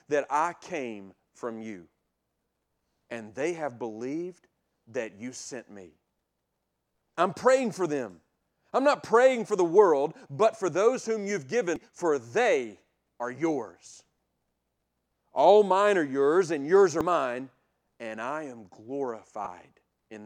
that I came from you. And they have believed that you sent me. I'm praying for them. I'm not praying for the world, but for those whom you've given for they are yours. All mine are yours, and yours are mine, and I am glorified in